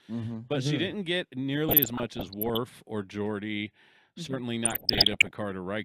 mm-hmm. but mm-hmm. she didn't get nearly as much as Worf or Geordi. Mm-hmm. Certainly not Data, Picard, or